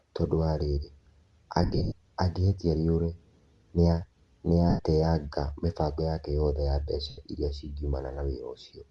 tondũ wa rĩrĩ angĩhĩtia rĩure nĩateanga mĩbango yake yothe ya mbeca ĩrĩa cingiumana na wĩra ucio